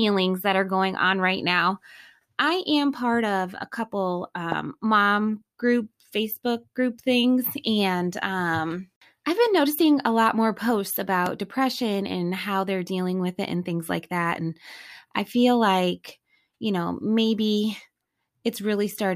feelings that are going on right now. I am part of a couple um, mom group, Facebook group things, and um, I've been noticing a lot more posts about depression and how they're dealing with it and things like that. And I feel like, you know, maybe it's really starting